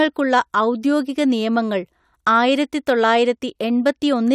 ഔദ്യോഗിക നിയമങ്ങൾ ആയിരത്തിത്തൊള്ളായിരത്തിഎണ്‍പത്തിയൊന്നിലാണ്